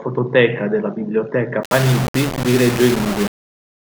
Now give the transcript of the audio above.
fototeca della Biblioteca Panizzi di Reggio Emilia.